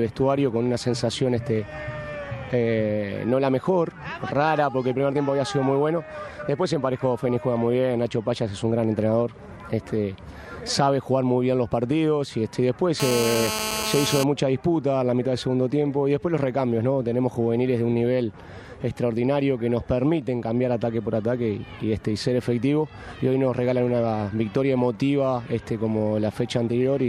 vestuario con una sensación... Este, eh, no la mejor, rara, porque el primer tiempo había sido muy bueno. Después se emparejó, Fénix juega muy bien, Nacho Payas es un gran entrenador, este, sabe jugar muy bien los partidos y este, después eh, se hizo de mucha disputa a la mitad del segundo tiempo y después los recambios, ¿no? Tenemos juveniles de un nivel extraordinario que nos permiten cambiar ataque por ataque y, este, y ser efectivo. y hoy nos regalan una victoria emotiva este, como la fecha anterior